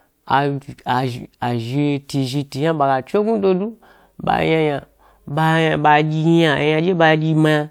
a azhi, azhiti zhiti yna baga chegnudo du ɓa yna’ yna ɓa yna ba ɗyi’ yna eyna ɗye ɓa ɗyi yna